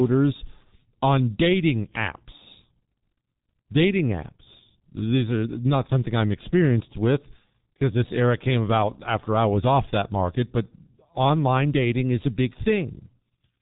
voters on dating apps. Dating apps. These are not something I'm experienced with because this era came about after I was off that market, but online dating is a big thing.